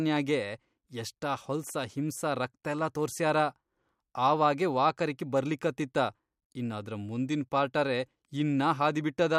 ಪಾರ್ಟನ್ಯಾಗೇ ಎಷ್ಟ ಹೊಲ್ಸ ಹಿಂಸಾ ರಕ್ತೆಲ್ಲಾ ತೋರ್ಸ್ಯಾರ, ಆವಾಗೇ ವಾಕರಕಿ ಬರ್ಲಿಕತ್ತಿತ್ತಾ ಇನ್ ಅದ್ರ ಮುಂದಿನ್ ಪಾರ್ಟರೇ ಇನ್ನಾ ಹಾದಿಬಿಟ್ಟದ.